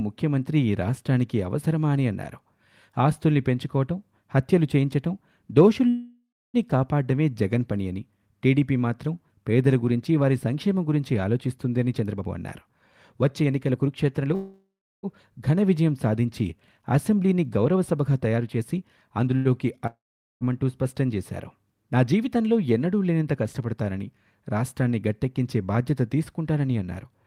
ముఖ్యమంత్రి ఈ రాష్ట్రానికి అవసరమా అని అన్నారు ఆస్తుల్ని పెంచుకోవటం హత్యలు చేయించటం దోషుల్ని కాపాడమే జగన్ పని అని టీడీపీ మాత్రం పేదల గురించి వారి సంక్షేమం గురించి ఆలోచిస్తుందని చంద్రబాబు అన్నారు వచ్చే ఎన్నికల కురుక్షేత్రంలో ఘన విజయం సాధించి అసెంబ్లీని గౌరవ సభగా తయారు చేసి అందులోకి పెడతామంటూ స్పష్టం చేశారు నా జీవితంలో ఎన్నడూ లేనంత కష్టపడతానని రాష్ట్రాన్ని గట్టెక్కించే బాధ్యత తీసుకుంటానని అన్నారు